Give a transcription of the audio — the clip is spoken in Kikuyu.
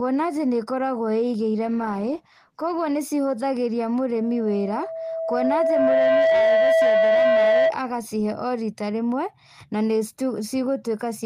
kuona atĩ nĩ-ĩkoragwo ĩigĩire maĩ. Kũoguo nĩ cihũthagĩria mũrĩmi wĩra, kuona atĩ mũrĩmi egũciethera maĩ agacihe o rita rĩmwe na nĩ cigũtuĩka